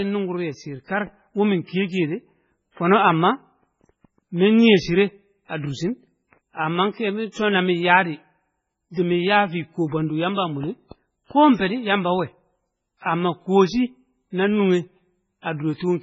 di̱n nu̱ngu̱r ye shi̱i̱r ka wu̱ mi̱n kiye kiye de̱ fo̱no̱ amma mi̱n nyi̱ye̱ shi̱re̱ a du̱rshi̱n amma ke̱bi, so̱ na mi̱n ya di̱di̱ mi̱yan ku̱wo̱ bwe̱ndu̱ yamba a mu̱nne̱ ko̱ fe̱ di̱ yamba nwe̱ amma ku̱wo̱ shi̱ nnu̱nke̱ a du̱re̱ tu̱re̱